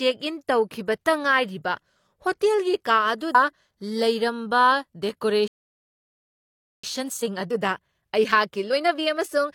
check in ꯇꯧꯈꯤꯕꯇ ꯉꯥꯏꯔꯤꯕ ꯍꯣꯇꯦꯜꯒꯤ ꯀꯥ ꯑꯗꯨꯗ ꯂꯩꯔꯝꯕ ꯗꯦꯀꯣꯔꯦꯁꯟꯁꯤꯡ ꯑꯗꯨꯗ ꯑꯩꯍꯥꯛꯀꯤ ꯂꯣꯏꯅꯕꯤ ꯑꯃꯁꯨꯡ